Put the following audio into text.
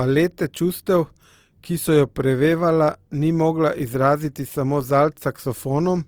palete čustev, ki so jo prevevala, ni mogla izraziti samo z alt saksofonom,